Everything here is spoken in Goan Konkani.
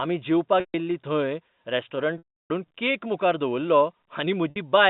आमी जेवपाक गेल्लीं थंय रेस्टॉरंटान हाडून केक मुखार दवरलो आनी म्हजी बायल